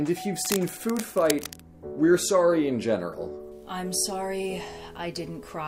And if you've seen Food Fight, we're sorry in general. I'm sorry I didn't